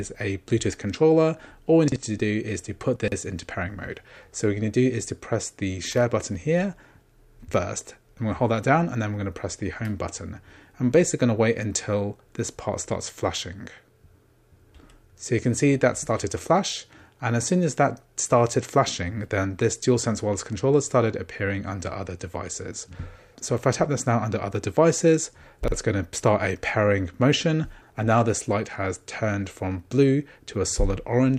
a Bluetooth controller, all we need to do is to put this into pairing mode. So we're going to do is to press the share button here first. I'm going to hold that down and then we're going to press the home button. I'm basically going to wait until this part starts flashing. So you can see that started to flash and as soon as that started flashing, then this DualSense wireless controller started appearing under other devices. So if I tap this now under other devices, that's going to start a pairing motion. And now this light has turned from blue to a solid orange,